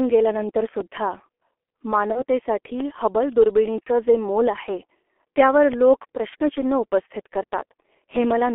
गेल्यानंतरसुद्धा, मानवतेसाठी हबल दुर्बिणीचं जे मोल आहे त्यावर लोक प्रश्नचिन्ह उपस्थित करतात हे मला